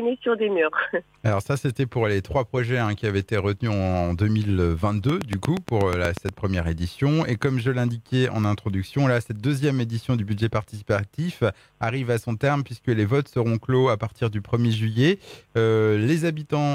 sur des murs. Alors ça, c'était pour les trois projets hein, qui avaient été retenus en 2022, du coup, pour euh, la, cette première édition. Et comme je l'indiquais en introduction, là, cette deuxième édition du budget participatif arrive à son terme puisque les votes seront clos à partir du 1er juillet. Euh, les habitants